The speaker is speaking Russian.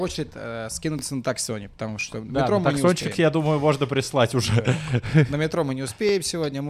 очередь э, скинуться на таксоне, потому что да, метро на мы таксончик, не успеем. я думаю, можно прислать уже. На метро мы не успеем сегодня, мы